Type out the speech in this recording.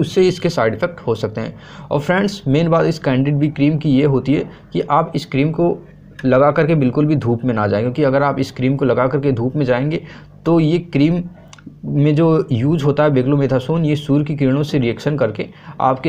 उससे इसके side effect हो सकते हैं और फ्रेंड्स मेन बात इस कैंडिड बी क्रीम की ये होती है कि आप इस क्रीम को लगा करके बिल्कुल भी धूप में ना जाएं क्योंकि अगर आप इस क्रीम को लगा करके धूप में जाएंगे तो ये क्रीम में जो यूज होता है बेग्लोमेथासोन ये सूर्य की किरणों से रिएक्शन करके आपके